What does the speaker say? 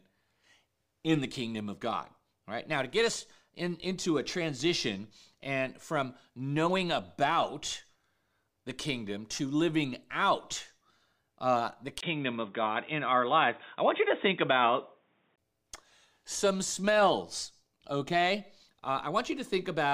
in the kingdom of God, right? Now, to get us in, into a transition and from knowing about the kingdom to living out uh, the kingdom of God in our lives, I want you to think about some smells, okay? Uh, I want you to think about